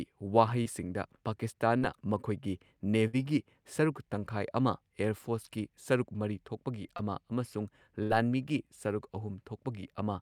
ꯋꯥꯍꯩꯁꯤꯡꯗ ꯄꯥꯀꯤꯁꯇꯥꯟꯅ ꯃꯈꯣꯏꯒꯤ ꯅꯦꯚꯤꯒꯤ ꯁꯔꯨꯛ ꯇꯪꯈꯥꯏ ꯑꯃ, ꯑꯦꯌꯔ ꯐꯣꯔꯁꯀꯤ ꯁꯔꯨꯛ ꯃꯔꯤ ꯊꯣꯛꯄꯒꯤ ꯑꯃ ꯑꯃꯁꯨꯡ ꯂꯥꯟꯃꯤꯒꯤ ꯁꯔꯨꯛ ꯑꯍꯨꯝ ꯊꯣꯛꯄꯒꯤ ꯑꯃ